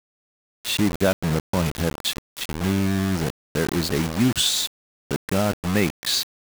She'd gotten the point, hadn't she? She knew that there is a use that God makes